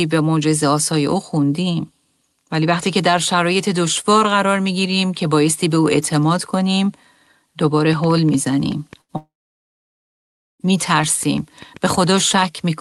به معجزه آسای او خوندیم. ولی وقتی که در شرایط دشوار قرار میگیریم که بایستی به او اعتماد کنیم، دوباره هول میزنیم. میترسیم، به خدا شک